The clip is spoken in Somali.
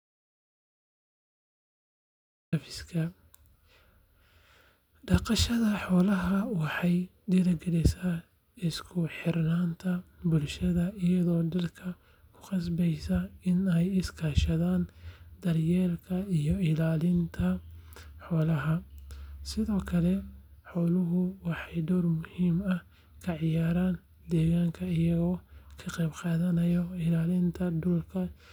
isdhaafsiga. Dhaqashada xoolaha waxay dhiirrigelisaa isku xirnaanta bulshada, iyadoo dadka ku qasbaya inay iska kaashadaan daryeelka iyo ilaalinta xoolahooda. Sidoo kale, xooluhu waxay door muhiim ah ka ciyaaraan deegaanka iyagoo ka qayb qaata ilaalinta dhulka